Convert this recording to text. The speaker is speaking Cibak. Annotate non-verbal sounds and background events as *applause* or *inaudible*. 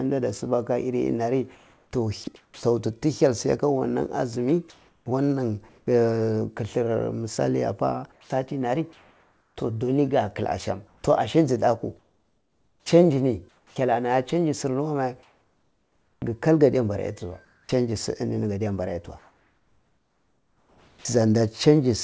nda ada subaka iri enini yaren re to santo ti hya seyaka wannan azumi wanan *hesitation* kuthur misali apa sati nari to dole ga kal abam, abam dza daku change ni hyal annada change surni wame go kal gadiya mbizi yata wae change su enini ga daya mbizi yata wae dzu na change